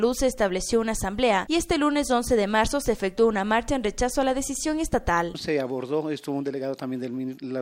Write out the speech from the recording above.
se estableció una asamblea y este lunes 11 de marzo se efectuó una marcha en rechazo a la decisión estatal. Se abordó, estuvo un delegado también del